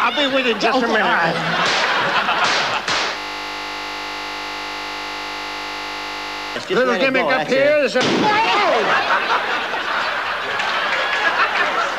be with you in just okay. a oh, minute. press. Just little gimmick go, up here. There's a...